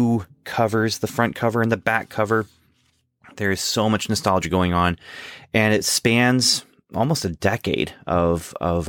covers, the front cover and the back cover. There is so much nostalgia going on, and it spans almost a decade of of